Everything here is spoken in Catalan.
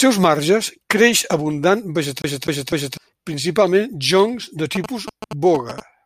seus marges creix abundant vegetació, principalment joncs de tipus boga.